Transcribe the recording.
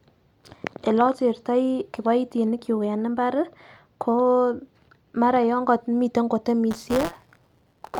Ele ochertoi kipoitinik chuk en imbari ko mara yon komiten kotemishe